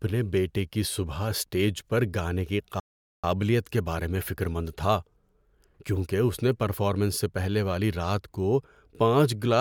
اپنے بیٹے کی صبح اسٹیج پر گانے کی قابلیت کے بارے میں فکرمند تھا کیونکہ اس نے پرفارمنس سے پہلے والی رات کو پانچ گلاس